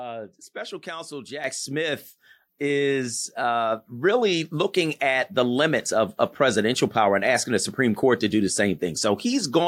uh, special counsel Jack Smith is uh, really looking at the limits of, of presidential power and asking the Supreme Court to do the same thing. So he's